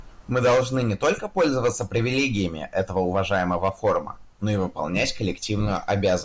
Мы должны не только пользоваться привилегиями этого уважаемого форума, но и выполнять коллективную